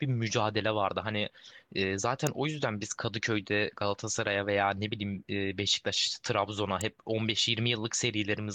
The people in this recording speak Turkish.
bir mücadele vardı. Hani e, zaten o yüzden biz Kadıköy'de Galatasaray'a veya ne bileyim e, Beşiktaş, Trabzon'a hep 15-20 yıllık serilerimiz